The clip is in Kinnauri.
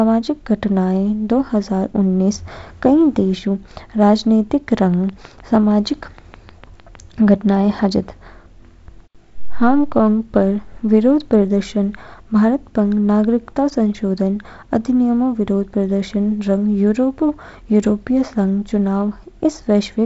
सामाजिक घटनाएं दो हजार उन्निसऊ कई देशोंऊ राजनीतिक रंग सामाजिक घटनाएं हाचिद। हांगकांग पंग विरोध प्रदर्शन, भारत पंग नागरिकता संशोधन अधिनियमऊ विरोध प्रदर्शन रंग यूरोपऊ यूरोपीय संघऊ चुनाव इस वैश्विक